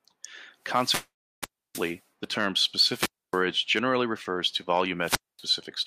the term specific storage generally refers to volumetric specific